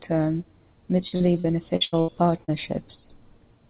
long-term, mutually beneficial partnerships.